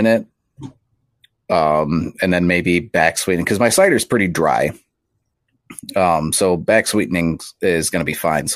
it, um, and then maybe back sweetening because my cider is pretty dry. Um, so back sweetening is going to be fine. So